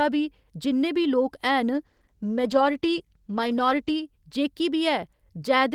बी जिन्ने बी लोक है'न मेजोरिटी माइनारिटी जेह्की बी ऐ जादै